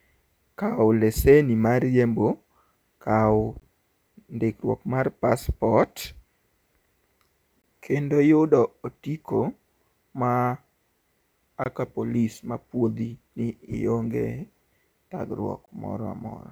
kawo lesen mar riembo, kawo ndikruok mar paspot kendo yudo otiko ma kaka police ma puodhi ni ionge thagruok moro amora.